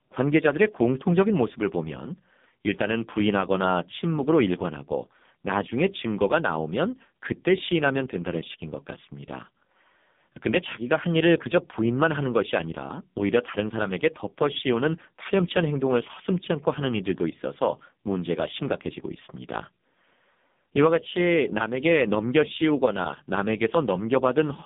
관계자들의 공통적인 모습을 보면 일단은 부인하거나 침묵으로 일관하고 나중에 증거가 나오면 그때 시인하면 된다는 식인 것 같습니다. 근데 자기가 한 일을 그저 부인만 하는 것이 아니라 오히려 다른 사람에게 덮어 씌우는 파렴치한 행동을 서슴지 않고 하는 이들도 있어서 문제가 심각해지고 있습니다. 이와 같이 남에게 넘겨 씌우거나 남에게서 넘겨받은